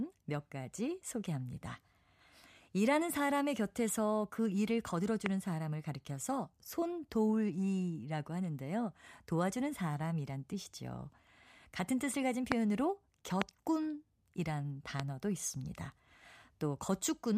몇 가지 소개합니다. 일하는 사람의 곁에서 그 일을 거들어주는 사람을 가리켜서 손도울이라고 하는데요. 도와주는 사람이란 뜻이죠. 같은 뜻을 가진 표현으로 곁군이란 단어도 있습니다. 또 거축꾼은